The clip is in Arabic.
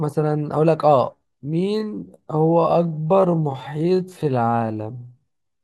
مثلا اقول لك اه مين هو اكبر محيط في العالم